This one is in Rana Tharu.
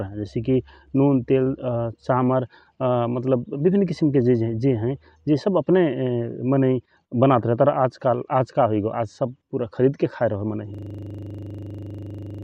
रहए, जैसे की नून तेल चमर मतलब विभिन्न किसिम के जे हए जे सब अपने मनइ बनात रहए तर आज कल आज सब पूरा खरीद के खा रहो हए मनइ, आवश्यकता